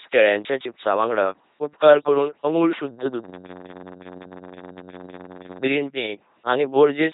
केळ्यांच्या चिप्सा वांगडा, उपकार करून अमूल शुध्द दुदाची ग्रीन टी आनी बोर्जेस